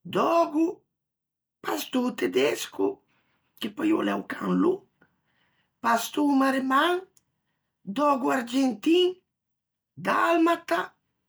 dögo, pastô tedesco, che pöi o l'é o can lô, pastô maremman, dögo argentin, dalmata,